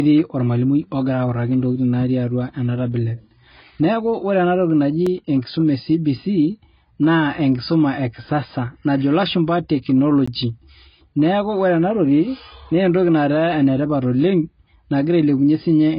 ormalimui ogira autaki entoki natii atua ena tablet neeku ore ena toki naaji tenkisuma ee CBC naa tenkisuma ee kisasa najo elashumba tekinoloji neeku ore ena toki netaa enetipat oleng nagira sininye ailepunye tenkisuma